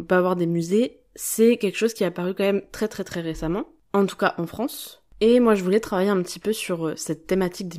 peut avoir des musées c'est quelque chose qui est apparu quand même très très très récemment, en tout cas en France. Et moi je voulais travailler un petit peu sur euh, cette thématique des